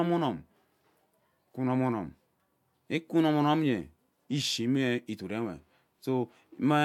nnom unom ukwu unom unom, ukwu unom unom nye ishime idud uwe so num